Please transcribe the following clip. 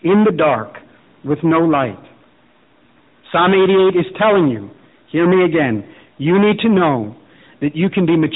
in the dark with no light. Psalm 88 is telling you, hear me again, you need to know that you can be